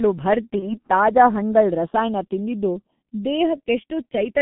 ಭರ್ತಿ ತಾಜಾ ಹಣ್ಗಳ್‌ ರಸಾಯನ ತಿಂದಿದ್ದು ದೇಹಕ್ಕೆಷ್ಟೋ ಚೈತನ್ಯ